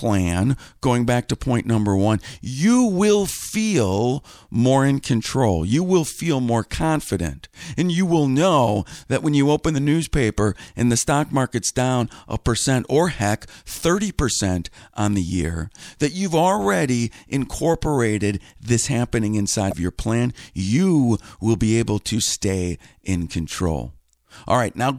plan, going back to point number one, you will feel more in control. You will feel more confident. And you will know that when you open the newspaper and the stock market's down a percent or heck, 30% on the year, that you've already incorporated this happening inside of your plan. You will be able to stay in control. All right, now